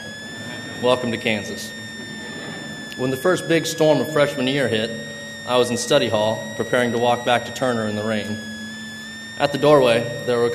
Welcome to Kansas. When the first big storm of freshman year hit, I was in study hall preparing to walk back to Turner in the rain. At the doorway, there were a